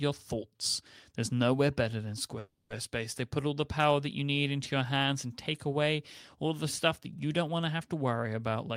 your thoughts, there's nowhere better than Squarespace. They put all the power that you need into your hands and take away all the stuff that you don't want to have to worry about,